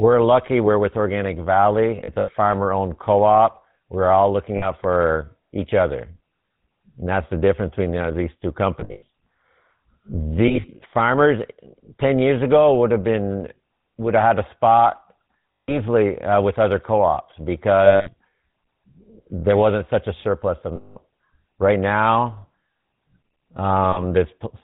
We're lucky we're with Organic Valley. It's a farmer owned co op. We're all looking out for each other. And that's the difference between uh, these two companies these farmers 10 years ago would have been would have had a spot easily uh, with other co-ops because there wasn't such a surplus of milk right now um, there's